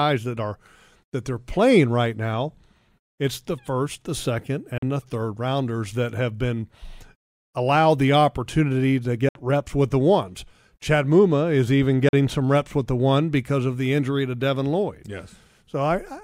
that are that they're playing right now, it's the first, the second, and the third rounders that have been allowed the opportunity to get reps with the ones. Chad Muma is even getting some reps with the one because of the injury to Devin Lloyd. Yes. So I, I,